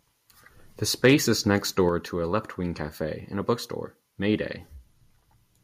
The space is next door to a left-wing cafe and bookstore, May Day.